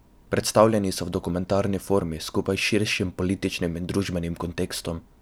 Predstavljeni so v dokumentarni formi skupaj s širšim političnim in družbenim kontekstom.